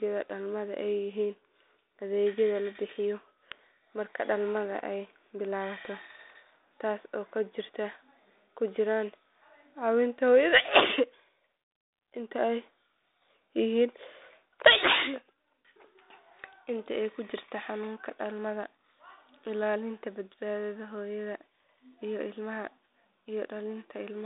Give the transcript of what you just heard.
dhalmada ay yihiin adeegyada la bixiyo marka dhalmada ay bilaabato taas oo ay ku jiraan caawinta hooyada inta ay ku jirto xanuunka dhalmada ilaalinta badbaadada hooyada iyo ilmaha iyo dhalinta ilmaha